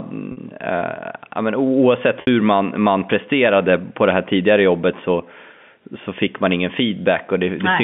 eh, men, oavsett hur man, man presterade på det här tidigare jobbet så, så fick man ingen feedback och det, det